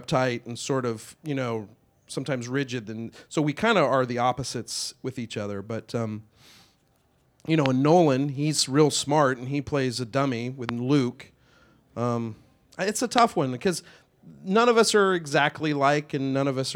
uptight and sort of, you know, sometimes rigid than so we kind of are the opposites with each other, but um, you know, and Nolan, he's real smart and he plays a dummy with Luke. Um, it's a tough one because none of us are exactly like and none of us